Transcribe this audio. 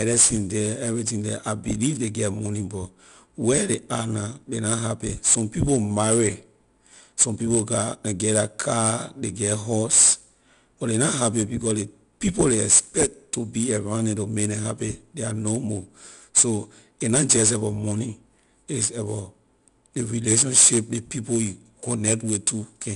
medicine the everything the I believe ley get money but where ley are na ley na happy some people marry some people got leey get la car ley get house but ley na happy because ley people ley expect to be around neh to make neh happy they are no more so a na just about money is about ley relationship ley people you connect with too can